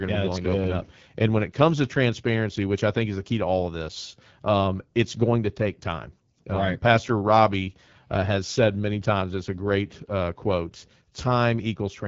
going to yeah, be willing to open up. And when it comes to transparency, which I think is the key to all of this, um, it's going to take time. Um, right. Pastor Robby uh, has said many times. It's a great uh, quote time equals